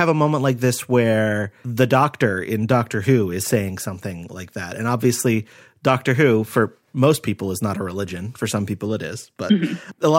have a moment like this where the doctor in Doctor Who is saying something like that, and obviously, Doctor Who, for most people is not a religion. For some people, it is. But mm-hmm. a lot